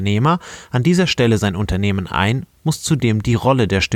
Unternehmer an dieser Stelle sein Unternehmen ein, muss zudem die Rolle der